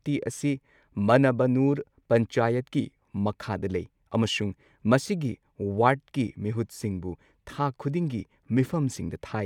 ꯑꯁꯤ ꯃꯟꯅꯕꯅꯨꯔ ꯄꯟꯆꯥꯌꯠꯀꯤ ꯃꯈꯥꯗ ꯂꯩ ꯑꯃꯁꯨꯡ ꯃꯁꯤꯒꯤ ꯋꯥꯔꯗꯀꯤ ꯃꯤꯍꯨꯠꯁꯤꯡꯕꯨ ꯊꯥ ꯈꯨꯗꯤꯡꯒꯤ ꯃꯤꯐꯝꯁꯤꯡꯗ ꯊꯥꯏ꯫